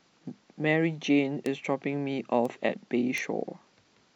Maryjane is dropping me off at Bayshore